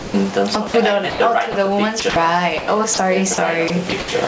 in terms okay I meant the right of the picture yes I meant the right of the picture